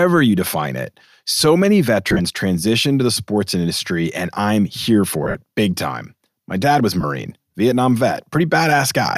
you define it, so many veterans transition to the sports industry, and I'm here for it big time. My dad was Marine, Vietnam vet, pretty badass guy.